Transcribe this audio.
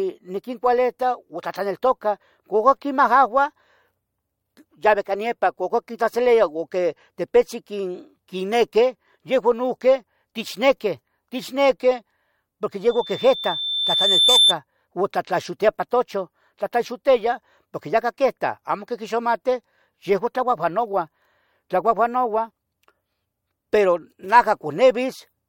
niquincualeta. o tlahtlaneltocah cogon quimahahuah yaveh ica niepa cogon. quintzahtziliah u tepetzin quin- quinequeh yehoun nohqui. tichnequeh Tichnequeh, porque yehoun quehitah tlahtlaneltocah. nepa tochon tlatlaxohteya porque yaca quetah. amo quiquixomateh yehoun tlauahuanouah, tlauahuanouah pero najah. cun nevis